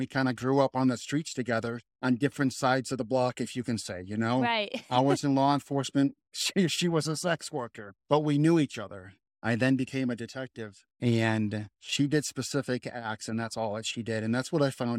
we kind of grew up on the streets together on different sides of the block, if you can say, you know? Right. I was in law enforcement. She, she was a sex worker, but we knew each other. I then became a detective and she did specific acts and that's all that she did. And that's what I found